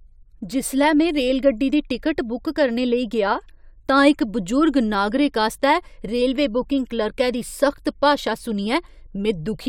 जिसलै में रेलगड्डी दी टिकट बुक करने लेई गेआ तां इक बजुर्ग नागरिक आस्तै रेलवे बुकिंग क्लर्कै दी सख्त भाशा सुनियै में दुखी